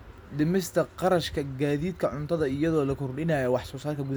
Dhimista kharashka gaadiidka cuntada iyadoo la kordhinayo wax soo saarka